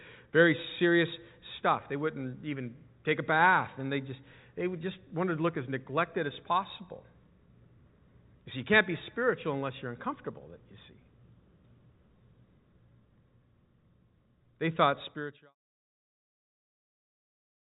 very serious stuff. They wouldn't even take a bath, and they just they would just wanted to look as neglected as possible. You see, you can't be spiritual unless you're uncomfortable. That you see. They thought spirituality makes you do things you don't